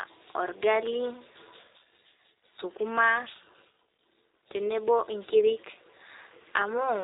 orgali sukuma tenebo inkirik amu